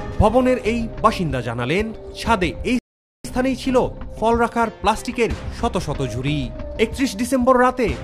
ভবনের এই বাসিন্দা জানালেন ছাদে এই স্থানেই ছিল ফল রাখার প্লাস্টিকের শত শত ঝুড়ি একত্রিশ ডিসেম্বর রাতে